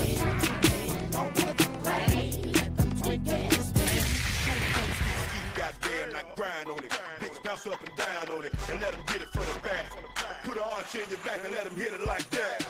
sunshine in. No wood rain. let them twink and spin. Goddamn, I grind on it. Bitch, bounce up and down on it. And let them get it from the back. Put an arch in your back and let them hit it like that.